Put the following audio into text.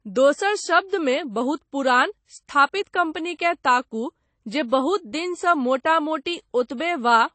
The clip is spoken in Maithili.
दोसर शब्द मे बहुत पुरान, स्थापित कम्पनीकेँ ताकू जे बहुत दिनसँ मोटा मोटी ओतबे वा